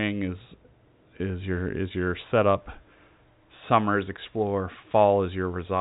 is is your is your setup. Summer is explore. Fall is your